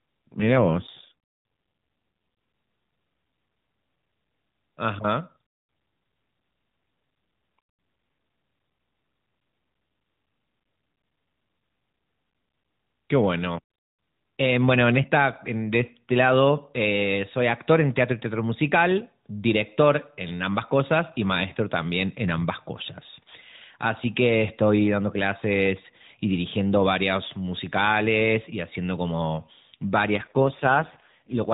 Mira vos. Ajá, qué bueno. Eh, bueno, en esta, en- de este lado, eh, soy actor en teatro y teatro musical, director en ambas cosas y maestro también en ambas cosas. Así que estoy dando clases y dirigiendo varios musicales y haciendo como varias cosas, lo